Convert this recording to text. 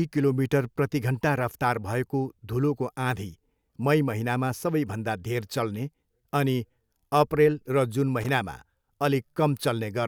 kilometre प्रतिघन्टा रफ्तार भएको धुलोको आँधी मई महिनामा सबैभन्दा धेर चल्ने अनि अप्रेल र जुन महिनामा अलिक कम चल्ने